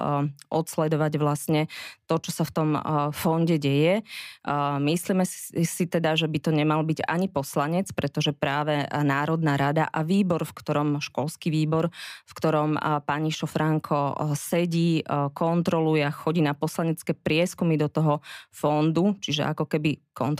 odsledovať vlastne to, čo sa v tom fonde deje. Myslíme si teda, že by to nemal byť ani poslanec, pretože práve Národná rada a výbor, v ktorom školský výbor, v ktorom pani Šofránko sedí, kontroluje a chodí na poslanecké prieskumy do toho fondu, čiže ako keby